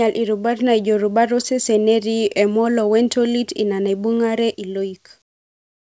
irubat naijo rubat osesen netii emoloo wentolit ine neibungare loik.